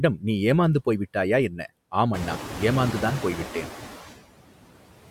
நீ ஏமாந்து போய்விட்டாயா என்ன ஆம் அண்ணா ஏமாந்துதான் போய்விட்டேன்.